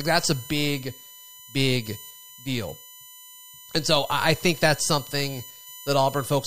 Like that's a big, big deal. And so I think that's something that Auburn folks